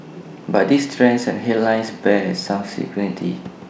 but these trends and headlines bear some scrutiny